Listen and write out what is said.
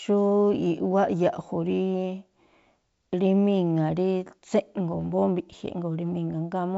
xú i̱ꞌwáꞌ ya̱ꞌju̱ rí rí míŋa̱ rí tséꞌngo̱o̱, mbóó mbiꞌji e̱ꞌngo̱o̱ rí míŋa̱. Jngáa̱ mú